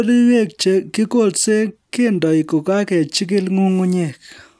che kikolse kendoi kokakejikil nyung'unyek